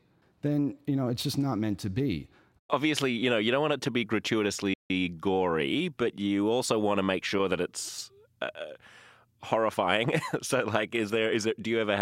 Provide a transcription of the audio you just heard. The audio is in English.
then you know it's just not meant to be. Obviously, you know you don't want it to be gratuitously gory, but you also want to make sure that it's. Uh, horrifying so like is there is it do you ever